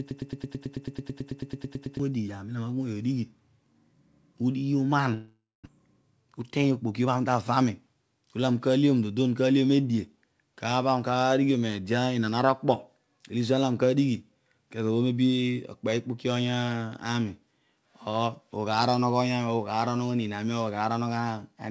modighi ami olo ami natu moghi odighi, udighi uman, uteeny okpoki ubham ta avo ami olo ami ka liom dondon, kaliom adie kabham ka dighiom idi okpo olo ezuan ole ami ke dighi lee obho may be okpe ikpoki oonyami or ogho aor onogho oonyami or ogho aar onogh oniin ami or oghe aar onogho ani